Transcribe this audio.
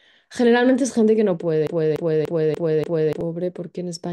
Generalmente es gente que no puede, pobre porque en España